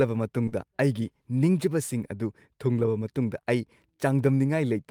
ꯃꯇꯨꯡꯗ ꯑꯩꯒꯤ ꯅꯤꯡꯖꯕꯁꯤꯡ ꯑꯗꯨ ꯊꯨꯡꯂꯕ ꯃꯇꯨꯡꯗ ꯑꯩ ꯆꯥꯡꯗꯝꯅꯤꯉꯥꯏ ꯂꯩꯇꯕ